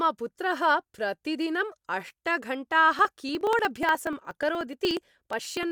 पुत्रः प्रतिदिनं अष्ट घण्टाः कीबोर्ड् अभ्यासम् अकरोदिति पश्यन्